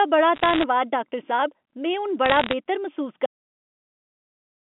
बड़ा धन्नवाद, डाक्टर साह्ब! में हून बड़ा बेह्तर मसूस